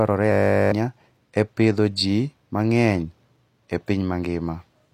dwarore ahinya e pidho ji mang'eny e piny mangima.